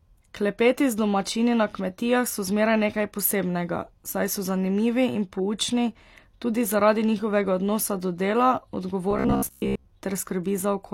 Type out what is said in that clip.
Klepeti z domačini na kmetijah so zmeraj nekaj posebnega, saj so zanimivi in poučni tudi zaradi njihovega odnosa do dela, odgovornosti ter skrbi za